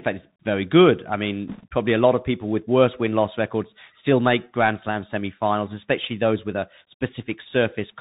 fact, it's very good. I mean, probably a lot of people with worse win-loss records still make Grand Slam semi-finals, especially those with a specific surface